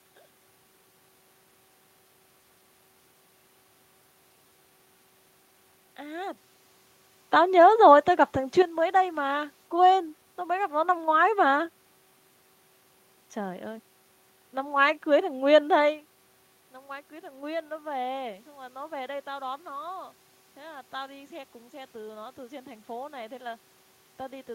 À Tao nhớ rồi, tao gặp thằng Chuyên mới đây mà. Quên, tao mới gặp nó năm ngoái mà. Trời ơi, năm ngoái cưới thằng Nguyên đây. Năm ngoái cưới thằng Nguyên nó về. Xong rồi nó về đây tao đón nó. Thế là tao đi xe cùng xe từ nó từ trên thành phố này. Thế là tao đi từ